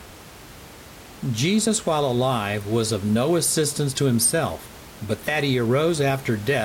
Jesus, while alive, was of no assistance to himself, but that he arose after death